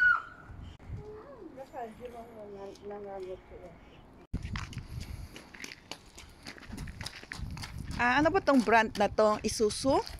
Ah, ano ba tong brand na to? Isuzu?